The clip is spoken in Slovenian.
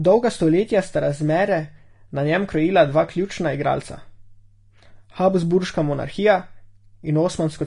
Dolga stoletja sta razmere na njem krojila dva ključna igralca, habsburška monarhija in Osmansko